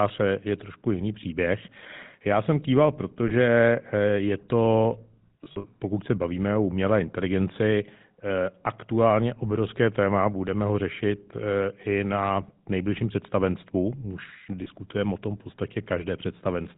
je trošku jiný příběh. Já jsem kýval, protože e, je to, pokud se bavíme o umělé inteligenci, e, aktuálně obrovské téma, budeme ho řešit e, i na nejbližším představenstvu, už diskutujeme o tom v podstatě každé představenstvo,